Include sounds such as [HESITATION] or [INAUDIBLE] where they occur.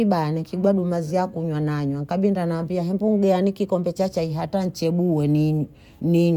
vibaya nikigwadu mazi ya kunywa nanywa, nkabinda nawambia hembu ngeani kikombe cha chai hata nchebue [HESITATION] nii- ninywe